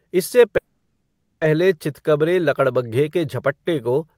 इससे पहले चितकबरे लकड़बग्घे के झपट्टे को,